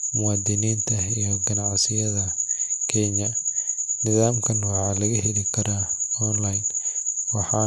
waxaa